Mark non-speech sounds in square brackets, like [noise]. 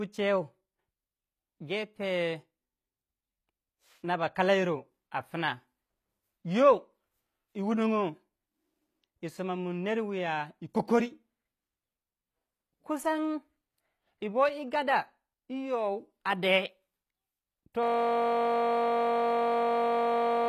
buche [unintelligible] noh ba kalairo a pna yoh yi wunongo yi soma min ner wuya yi [unintelligible] yi boi [unintelligible] yi youw a dae dimbiyr